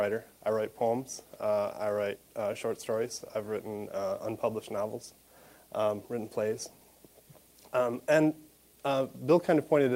writer. I write poems, uh, I write uh, short stories, I've written uh, unpublished novels, um, written plays. Um, and uh, Bill kind of pointed it